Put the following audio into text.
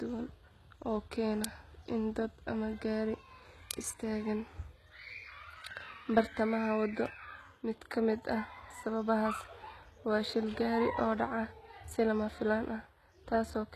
duwan oo keena in dad ama gaari istaagaan bartamaha wado mid ka mid ah sababahaas waa shil gaari oo dhacaya si lama filaan ah taasoo